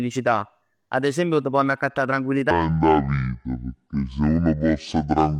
felicità. Ad esempio t' ponn accattà 'a tranquillità dint 'a vit, pecchè poj se uno sta